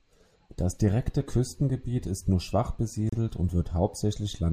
Das direkte Küstengebiet ist nur schwach besiedelt und wird hauptsächlich